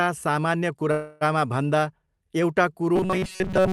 सामान्य कुरामा भन्दा एउटा कुरोमैँ सिद्ध